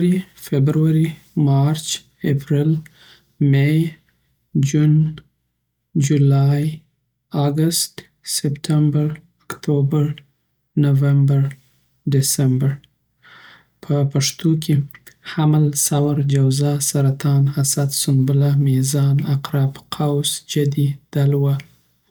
فبروری، مارچ، اپریل، می، جون، جولای، اګست، سپتمبر، اکتوبر، نومبر، ډسمبر په پښتوکی حمل، ثور، جوزا، سرطان، اسد، سنبله، میزان، عقرب، قوس، جدی، دلوه،